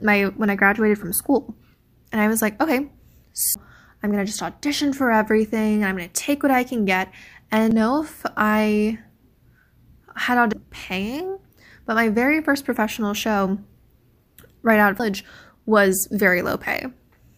my, when I graduated from school. And I was like, okay, so I'm going to just audition for everything. I'm going to take what I can get. And know if I had auditioned wasn't paying but my very first professional show right out of college was very low pay.